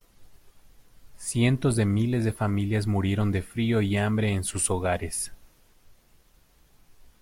Cientos de miles de familias murieron de frío y hambre en sus hogares.